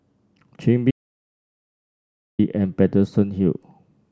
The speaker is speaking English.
Chin Bee Valley and Paterson Hill